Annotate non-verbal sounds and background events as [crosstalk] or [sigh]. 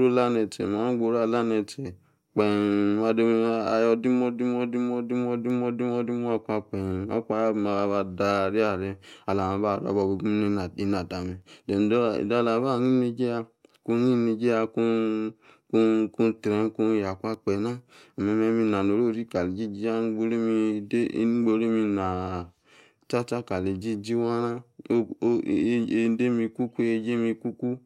la ne̱ze̱, mi gboru ala ne̱ze̱ ayo demo̱demo̱ demo̱demo̱ demo̱demo̱ okpahe aba demi ariye̱re̱ Ala mi aba arie obobi bum na tame izi ala yim neje ya kun kun ya kwa gbe na, ami me, mi nani orori kali ijiji ya. Igboru em ina gbada sasaa kali ijiji waa na. [hesitation] Ejemi ikuku, odemi ikuku.